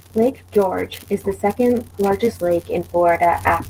Lake George is the second largest lake in Florida, after